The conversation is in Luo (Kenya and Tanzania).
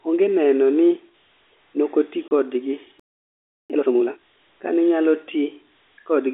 Onge neno ni nokotii kodgi e loso mula ka ninyalo tii kodgi